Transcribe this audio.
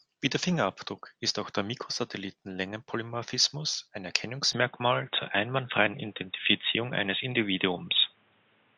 Wie der Fingerabdruck ist auch der Mikrosatelliten-Längenpolymorphismus ein Erkennungsmerkmal zur einwandfreien Identifizierung eines Individuums.